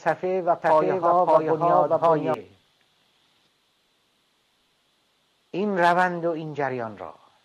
فلسفه و پایه ها و بنیادهای این روند و این جریان را